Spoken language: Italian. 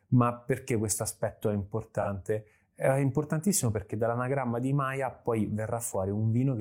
Ma perché questo aspetto è importante? È importantissimo perché dall'anagramma di Maya poi verrà fuori un vino che